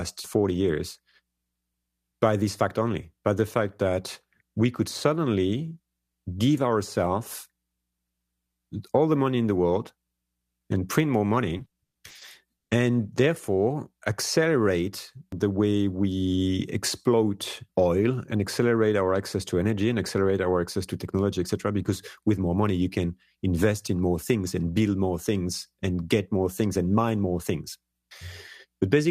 last 40 years by this fact only, by the fact that we could suddenly give ourselves all the money in the world and print more money and therefore accelerate the way we exploit oil and accelerate our access to energy and accelerate our access to technology etc because with more money you can invest in more things and build more things and get more things and mine more things but basically